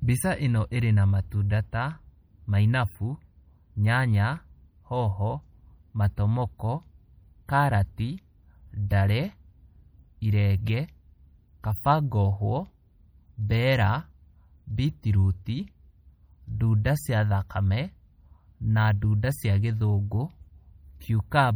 Mbica ĩno ĩrĩ na matunda ta mainabu, nyanya, hoho, matomoko, karati, ndare, irenge, kaba ngohwo, mbera, beetroot, ndunda cia thakame, na ndunda cia gĩthũngũ cucumber